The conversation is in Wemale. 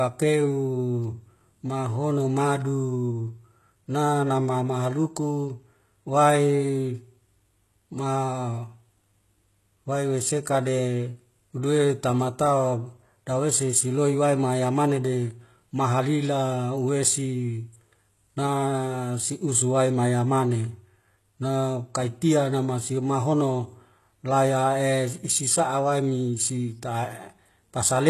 makakeu mahono madu na nama mahaluku wae ma wae wese kade huduwoe tamata o tawei si siloi wae mshayamanede mahalila uwesi na se'usu wai mayamane na kai tian na masih mahono laya e isi sa'awai mi sita e pasaleta